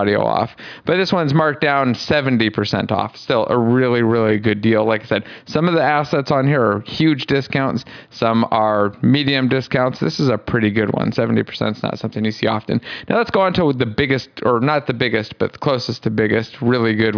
audio off. But this one's marked down 70% off. Still a really, really good deal. Like I said, some of the assets on here are huge discounts discounts. Some are medium discounts. This is a pretty good one. 70% is not something you see often. Now let's go on to the biggest, or not the biggest, but the closest to biggest, really good